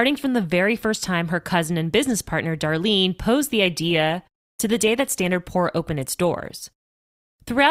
from the very first time her cousin and business partner Darlene posed the idea to the day that Standard Pour opened its doors. Throughout